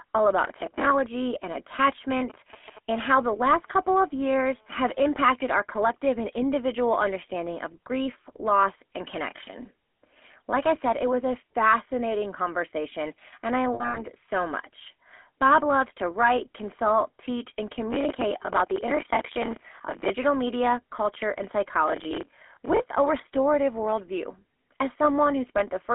all about technology and attachment, and how the last couple of years have impacted our collective and individual understanding of grief, loss, and connection. Like I said, it was a fascinating conversation, and I learned so much. Bob loves to write, consult, teach, and communicate about the intersection of digital media, culture, and psychology with a restorative worldview. As someone who spent the first